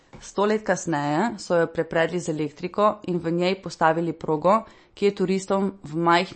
Sto let kasneje so jo prepredli z elektriko in v njej postavili progo, ki je turistom v majhnih